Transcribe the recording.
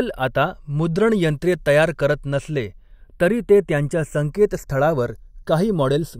आता मुद्रण यंत्रे तयार करत नसले तरी ते त्यांच्या संकेतस्थळावर काही मॉडेल्स